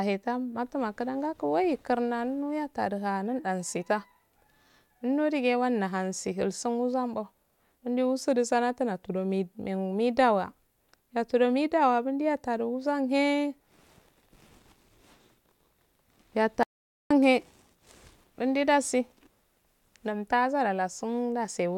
tam matuma klan gatu wai kurna nuyiya tuduha nandan sita nudige wanna hansi ulsun wazan bo dandi usudu sanatina tudomi men wida wa yatudo midawa bundi yata wanhe yatudo midawa bundi yata wuzanhe yatado zuanhe bunde dasi lamtazzara lasum lase